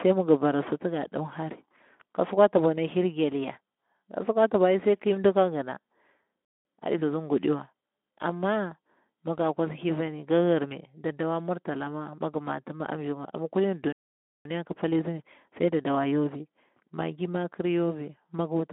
sai migbara suti ga dimhari, ka sukwa tabwa na hir gal ya, sukwa tabwa ai sai kir mdi ka gina, aɗi thutsir nguɗi wa, amma mi ga kwas thlivani ga hir mai daddawa mmurtala ma mig mati ma a mshinga amma kulin duniya ki pi palisini. Sai daddawa yobe, maggi makir yobe, mig wuti